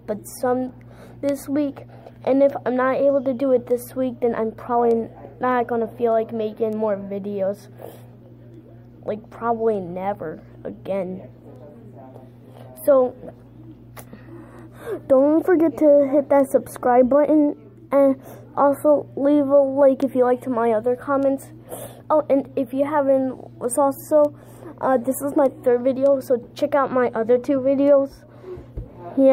but some this week. And if I'm not able to do it this week, then I'm probably not going to feel like making more videos. Like, probably never again. So, don't forget to hit that subscribe button and also leave a like if you liked my other comments. Oh, and if you haven't, was also uh, this is my third video, so check out my other two videos.